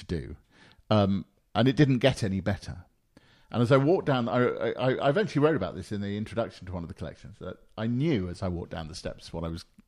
do, um, and it didn't get any better. And as I walked down, I, I, I eventually wrote about this in the introduction to one of the collections that I knew as I walked down the steps what I was